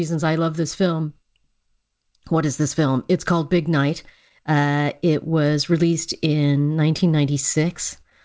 reasons I love this film. What is this film? It's called Big Night. Uh, it was released in 1996.